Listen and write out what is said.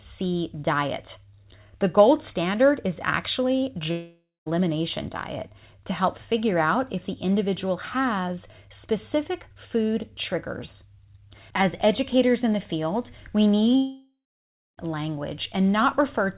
IC diet. The gold standard is actually just elimination diet to help figure out if the individual has specific food triggers. As educators in the field, we need language and not refer